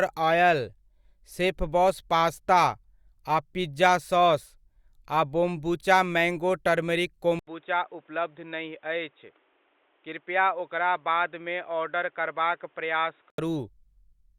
Oil, Chefboss pasta आ pizza sauce आ kombucha mango turmeric kombucha उपलब्ध नहि अछि, कृपया ओकरा बादमे ऑर्डर करबाक प्रयास करु।